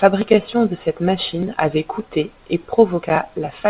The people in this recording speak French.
fabrication de cette machine avait coûté et provoqua la